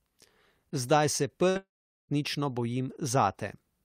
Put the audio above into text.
Zdaj se prvič resnično bojim zate.